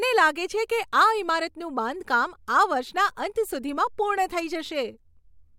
લાગે છે કે આ ઈમારતનું બાંધકામ આ વર્ષના અંત સુધીમાં પૂર્ણ થઈ જશે.